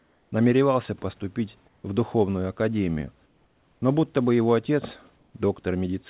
намеревался поступить в духовную академию. Но будто бы его отец, доктор медицины